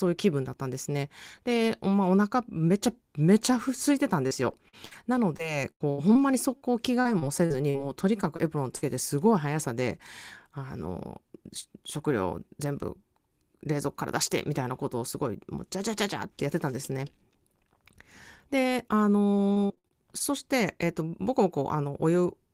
そういう気分だったんですね。で、まあ、お腹めちゃ、めちゃついてたんですよ。なので、こう、ほんまに速攻着替えもせずに、もうとにかくエプロンつけてすごい速さで、あの、食料全部冷蔵庫から出してみたいなことをすごい、もう、じゃじゃじゃじゃってやってたんですね。で、あのそして、えっ、ー、と、僕もこう、あの、お湯